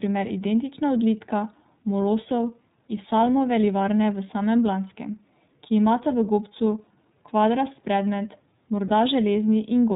primer identična odlitka molosov iz Salmove livarne v samem Blanskem, ki imata v gobcu kvadrast predmet, morda železni